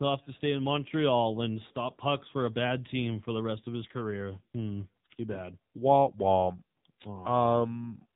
He'll have to stay in Montreal and stop pucks for a bad team for the rest of his career. Hmm. Too bad. Womp womp. Aww. Um,